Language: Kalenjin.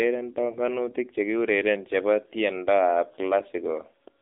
Ureren banganutik chekiureren chebo tiendoab Classical